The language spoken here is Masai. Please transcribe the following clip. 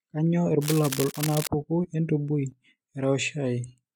Kainyio irbulabul onaapuku entubui eurachal?